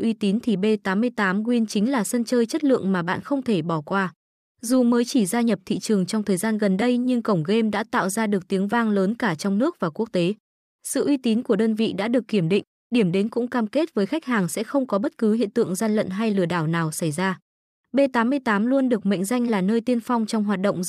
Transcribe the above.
uy tín thì B88 Win chính là sân chơi chất lượng mà bạn không thể bỏ qua. Dù mới chỉ gia nhập thị trường trong thời gian gần đây nhưng cổng game đã tạo ra được tiếng vang lớn cả trong nước và quốc tế. Sự uy tín của đơn vị đã được kiểm định, điểm đến cũng cam kết với khách hàng sẽ không có bất cứ hiện tượng gian lận hay lừa đảo nào xảy ra. B88 luôn được mệnh danh là nơi tiên phong trong hoạt động